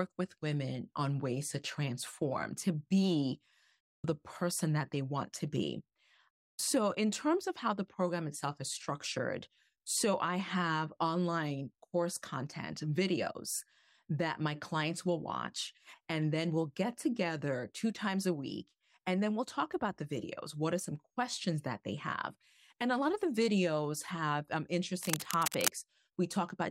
with women on ways to transform, to be the person that they want to be. So, in terms of how the program itself is structured, so I have online course content, videos that my clients will watch, and then we'll get together two times a week. And then we'll talk about the videos. What are some questions that they have? And a lot of the videos have um, interesting topics. We talk about